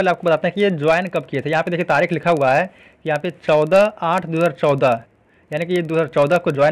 पहले आपको बताते हैं कि ये ज्वाइन कब किए थे यहाँ पे देखिए तारीख लिखा हुआ है कि यहाँ पे 14 आठ 2014 यानी कि ये 2014 को ज्वाइन